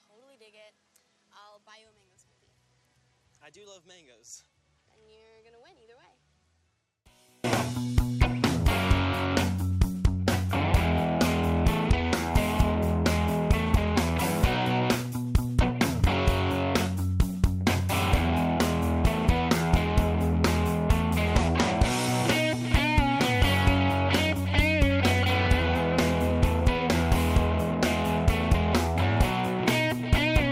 totally dig it, I'll buy you a mango smoothie. I do love mangoes. And you're gonna win either way.